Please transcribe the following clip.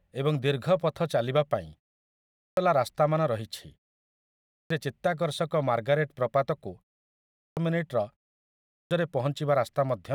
ଏବଂ ଦୀର୍ଘ ପଥ ଚାଲିବା ପାଇଁ ପାଦଚଲା ରାସ୍ତାମାନ ରହିଛି, ଚିତ୍ତାକର୍ଷକ ମାର୍ଗାରେଟ୍ ପ୍ରପାତକୁ ମିନିଟର ସହଜରେ ପହଞ୍ଚିବା ରାସ୍ତା ମଧ୍ୟ